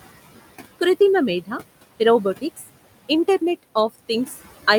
కృత్రిమ మేథ, robotics, internet of things